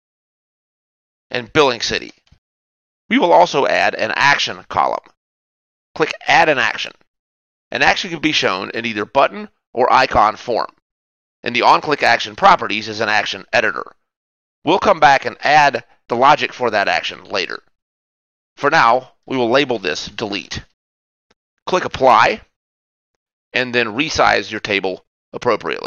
and billing city. We will also add an action column. Click Add an Action. An action can be shown in either button or icon form. In the OnClick Action properties is an action editor. We'll come back and add the logic for that action later. For now, we will label this Delete. Click Apply, and then resize your table appropriately.